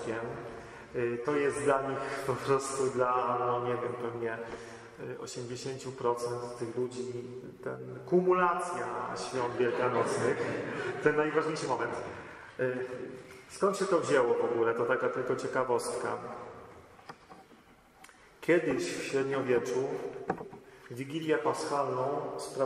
E, to jest dla nich po prostu dla, no nie wiem, pewnie 80% e, tych ludzi ten kumulacja świąt wielkanocnych, ten najważniejszy moment. Skąd się to wzięło w ogóle? To taka tylko ciekawostka. Kiedyś w średniowieczu Wigilię Paschalną